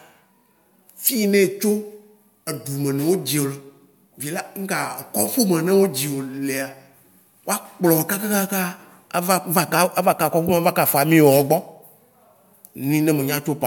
fiyi ne etso, edzu yimɛ ne o ɖzio le, vila nuka kɔƒe yime yine o dzio lea, woa kplɔ wo kakakaka ava ava kɔƒewo ava ƒamiywo wogbɔ. Enu yi y ne me nya tso